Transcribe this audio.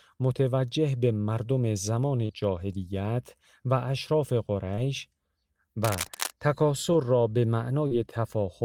متوجه به مردم زمان جاهلیت و اشراف قریش و تکاسر را به معنای تفاخر